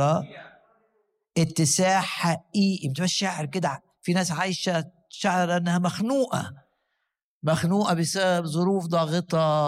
اتساع حقيقي ما تبقاش شاعر كده في ناس عايشه شعر انها مخنوقه مخنوقه بسبب ظروف ضاغطه